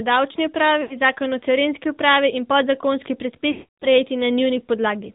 o davčni upravi, zakon o carinski upravi in podzakonski predpisi, sprejeti na njuni podlagi.